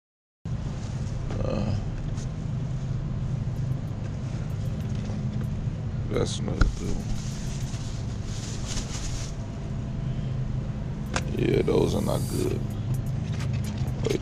Uh, that's another good one. Yeah, those are not good. Wait.